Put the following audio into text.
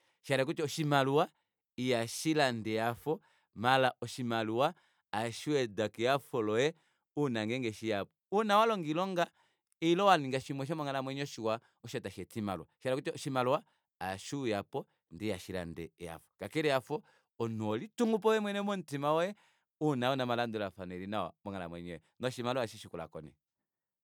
shayela kutya oshimaliwa ihashilande ehafo maala oshimaliwa ohashiweda kehafo loye uuna ngeenge sheyapo uuna walonga oilonga ile waninga shimwe shomonghalamwenyo shiwa osho tasheeta oimaliwa shahala kutya oshimaliwa ohashuuyapo ndee ihashilande ehafo kakele ehafo omunhu oholitungupo ovemwene momutima woye uuna una omalandulafano elinawa monghalamwenyo yoye noshimaliwa ohashishikulako nee